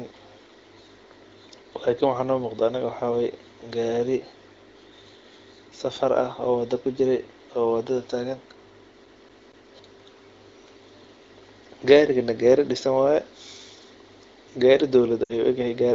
lakini waxaa noo muuqda aniga waxaa waay gaari safar ah oo wada kujiray oo wadada taagan. Gaarigana gaari dhisan waay. Gaari dowlad ayuu u egyahay gaari